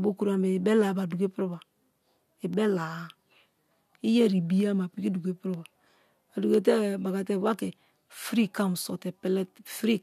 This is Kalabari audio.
bo kuram te̠ ibelawa be-e a dugo lpiriba, ibela-a iyeniya ibiya me a̠ piki dugo i̠ piriban odu̠go̠te̠-e bakake wa-ke fre̠e kam sote̠ pele free